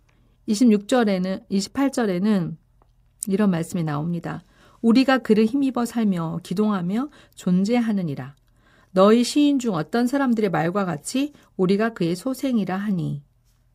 26절에는 28절에는 이런 말씀이 나옵니다. 우리가 그를 힘입어 살며 기동하며 존재하느니라. 너희 시인 중 어떤 사람들의 말과 같이 우리가 그의 소생이라 하니